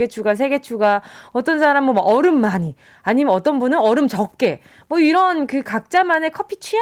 개 추가, 세 개 추가, 어떤 사람은 뭐 얼음 많이, 아니면 어떤 분은 얼음 적게, 뭐 이런 그 각자만의 커피